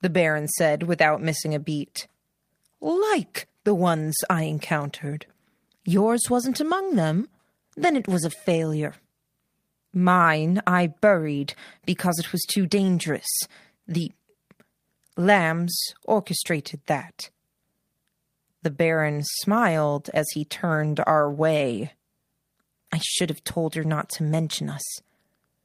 the Baron said without missing a beat. Like the ones I encountered. Yours wasn't among them. Then it was a failure. Mine I buried because it was too dangerous. The lambs orchestrated that. The Baron smiled as he turned our way. I should have told her not to mention us.